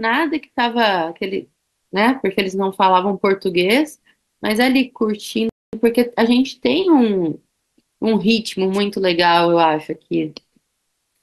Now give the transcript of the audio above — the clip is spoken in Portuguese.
nada que tava aquele, né? Porque eles não falavam português, mas ali curtindo, porque a gente tem um, um ritmo muito legal, eu acho, aqui.